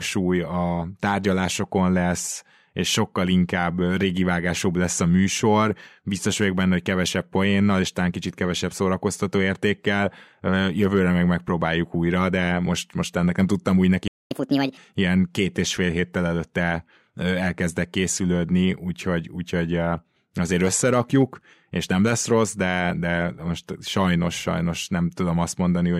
a tárgyalásokon lesz, és sokkal inkább vágásúbb lesz a műsor. Biztos vagyok benne, hogy kevesebb poénnal, és talán kicsit kevesebb szórakoztató értékkel. Jövőre meg megpróbáljuk újra, de most, most ennek nem tudtam úgy neki futni, hogy ilyen két és fél héttel előtte elkezdek készülődni, úgyhogy, úgyhogy azért összerakjuk, és nem lesz rossz, de, de most sajnos, sajnos nem tudom azt mondani, hogy